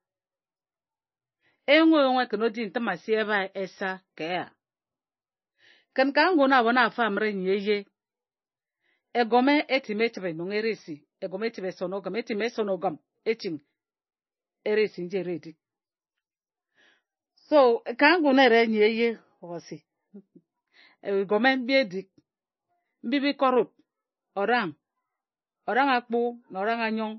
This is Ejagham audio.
E yungha oyunghe kǝn o di ntǝm ebhae esa ka eya kǝn ka ngun abhon afe nyi eye egome e ti ngǝm e chǝbhe nong eresi. Egome e chǝbhe e sona ogǝna e son ogǝm e ching eresi nji e ri e dik. So ka ngun ere nyi eye Obhasi Bigome mbi e dik mbi bi kot wuk orang, orang akpu na orang anyong